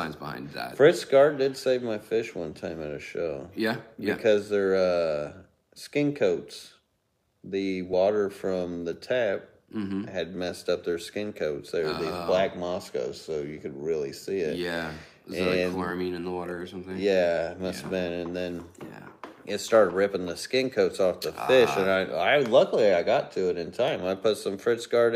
science behind that. Fritz Guard did save my fish one time at a show. Yeah, yeah. Because their uh, skin coats, the water from the tap mm-hmm. had messed up their skin coats. They were uh, these oh. black Moscows, so you could really see it. Yeah. Is and, there like chloramine in the water or something? Yeah, must yeah. have been. And then yeah it started ripping the skin coats off the fish, uh, and ah. I, I luckily I got to it in time. I put some Fritz guard